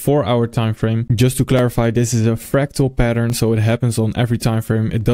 4 hour time frame. Just to clarify, this is a fractal pattern, so it happens on every time frame. It